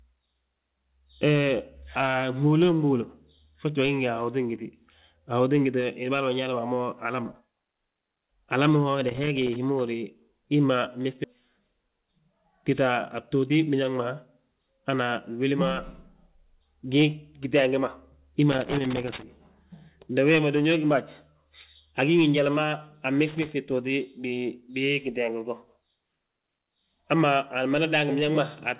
He a fngúuloolo fngúul fo ugí nga ahotin gíti. Ahotin gíti hi ma bânyaana bo a mo alama. Alami ho he de, hi ma yigi hi ma megsi Tita a btootin biñaŋ ma, hana a gwili ma gii giteengi ma, hi ma hi mee mmegesi gi ndi we gí mo haj agí ngi njali ma, anmegsi megsi btooti bii giteengi go. hamma amada daangi biñaŋ ma,